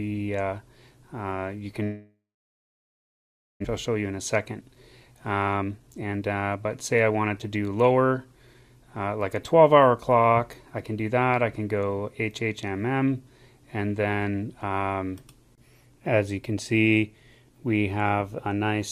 the uh, uh, you can I'll show you in a second. Um, and uh, but say I wanted to do lower, uh, like a 12-hour clock, I can do that. I can go HHMM, and then um, as you can see, we have a nice